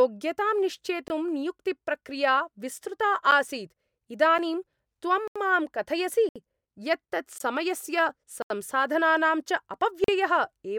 योग्यतां निश्चेतुं नियुक्तिप्रक्रिया विस्तृता आसीत्, इदानीं त्वं माम् कथयसि यत् तत् समयस्य संसाधनानां च अपव्ययः